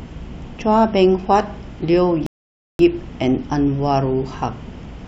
Chua Beng Huat Leo Yip and Anwarul Haque